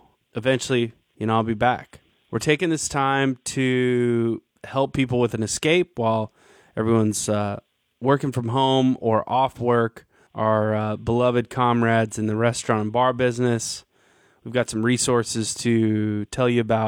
Eventually, you know, I'll be back. We're taking this time to help people with an escape while everyone's uh, working from home or off work. Our uh, beloved comrades in the restaurant and bar business. We've got some resources to tell you about